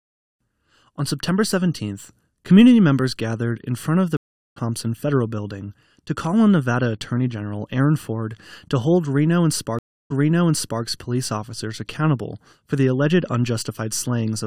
On September 17th, community members gathered in front of the Thompson Federal Building to call on Nevada Attorney General Aaron Ford to hold Reno and Sparks police officers accountable for the alleged unjustified slayings